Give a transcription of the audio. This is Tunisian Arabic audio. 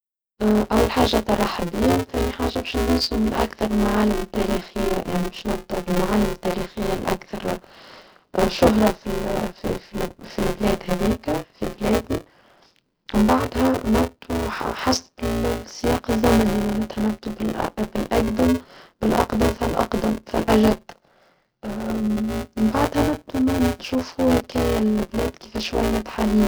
أول حاجة ترحب بيهم ثاني حاجة مش ننزل من الأكثر المعالم التاريخية يعني مش نبدأ بالمعالم التاريخية الأكثر شهرة في البلاد هذيكة في بلادي وبعدها نبدو حسب السياق الزمني معناتها نبدو بالأقدم بالأقدم فالأقدم فالأجد وبعدها نبدو نشوف هوكية البلاد كيف شولت حاليا.